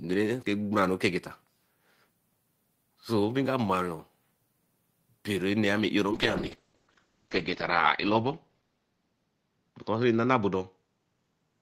okpanranwo kekogeta so rein ka marun mpio ray mai me mpio me kegeta rah ah alabor because rein nana bpdp